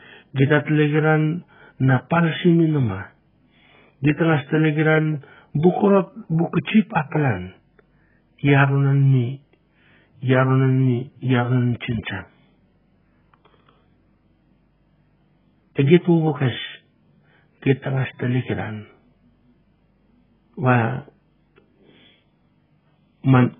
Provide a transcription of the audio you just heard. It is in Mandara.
git ta tlekiran na pan simi nama, gi ta nags tlekeran bu korot bu kitsip a palan i aron an mi, i aron an mi i aron an mi tsentsang. Ke git vovo kes git tangas tlekeran va man